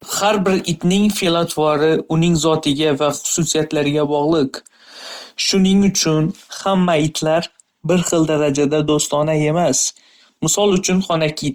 Har bir itning fe'l-atvori uning zotiga va xususiyatlariga bog'liq. shuning uchun hamma itlar bir xil darajada do'stona emas. Misol uchun xonaki